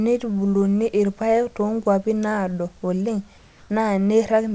teneitubuluni irpaek toonkwapi naado oleng' enaa nairag